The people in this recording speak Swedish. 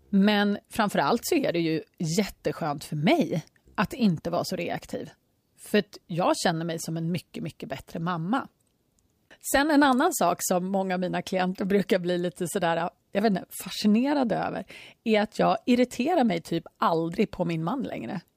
Men framför allt så är det ju jätteskönt för mig att inte vara så reaktiv. För jag känner mig som en mycket, mycket bättre mamma. Sen en annan sak som många av mina klienter brukar bli lite sådär, jag vet inte, fascinerade över, är att jag irriterar mig typ aldrig på min man längre.